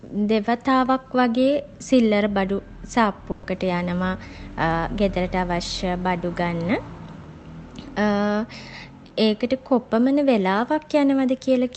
දෙවතාවක් වගේ සිල්ලර බඩු සාප්පුවකට යනවා ගෙදරට අවශ්‍ය බඩු ගන්න. ඒකට කොපමණ වෙලාවක් යනවද කියල